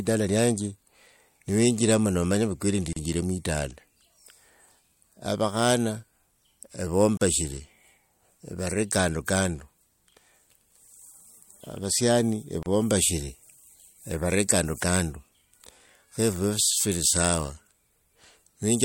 litala lianje niwinjilamo nomanya kweli ndinjile mulitala. Avakhana evombashire evare kandokando, avasiani evombashile evaree kandokando khevhosi fulisawa niwinjila